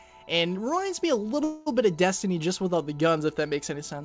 and reminds me a little bit of Destiny just without the guns, if that makes any